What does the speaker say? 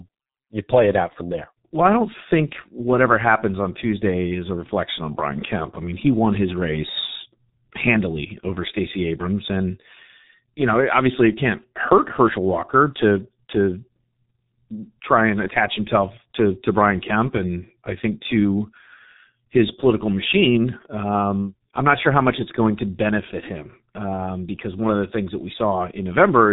you play it out from there. Well, I don't think whatever happens on Tuesday is a reflection on Brian Kemp. I mean, he won his race handily over Stacey Abrams and you know, obviously it can't hurt Herschel Walker to to try and attach himself to to Brian Kemp and I think to his political machine. Um, I'm not sure how much it's going to benefit him um, because one of the things that we saw in November